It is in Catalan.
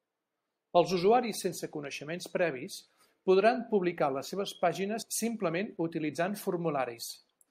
Els usuaris sense coneixements previs podran publicar les seves pàgines simplement utilitzant formularis.